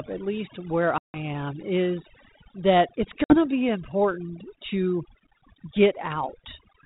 at least where I am, is that it's going to be important to get out.